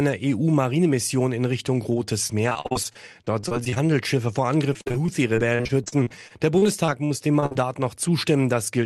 einer EU-Marinemission in Richtung Rotes Meer aus. Dort soll sie Handelsschiffe vor Angriffen der Houthi-Rebellen schützen. Der Bundestag muss dem Mandat noch zustimmen, das gilt